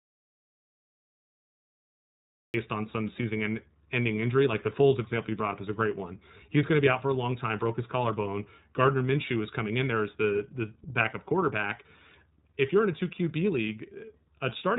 based on some season and ending injury. Like the Foles example you brought up is a great one. He's going to be out for a long time, broke his collarbone. Gardner Minshew is coming in there as the, the backup quarterback. If you're in a 2 QB league, a starting